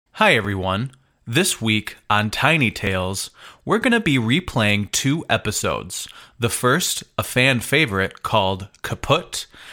Hi, everyone. This week on Tiny Tales, we're going to be replaying two episodes. The first, a fan favorite called Kaput,